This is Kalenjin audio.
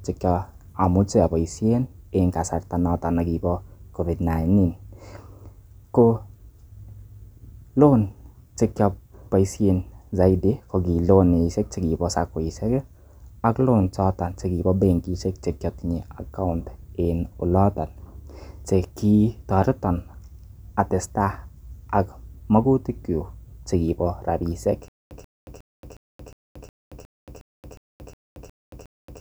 che kyomuchi aboishen en kasarta noton nebo covid-19 . Ko loan che kioboisien soiti ko ki loanishek che kibo saccoishek ak loan choto che kibo benkishek che kiotinye account en oloton che kitoreton atestai ak magutik kyuk che kibo rabishek